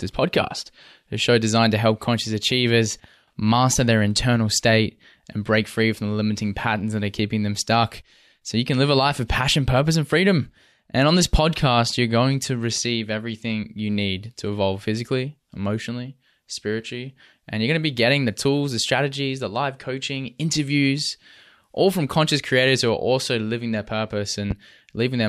podcast, a show designed to help conscious achievers master their internal state and break free from the limiting patterns that are keeping them stuck so you can live a life of passion, purpose, and freedom. And on this podcast, you're going to receive everything you need to evolve physically, emotionally, spiritually, and you're going to be getting the tools, the strategies, the live coaching, interviews all from conscious creators who are also living their purpose and leaving their